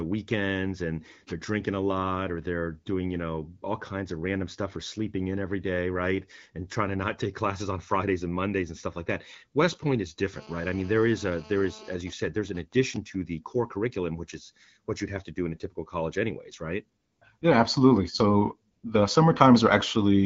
the weekends and they're drinking a lot or they're doing, you know, all kinds of random stuff or sleeping in every day, right? And trying to not take classes on Fridays and Mondays and stuff like that. West Point is different, right? I mean, there is a there is as you said, there's an addition to the core curriculum which is what you'd have to do in a typical college anyways, right? Yeah, absolutely. So the summer times are actually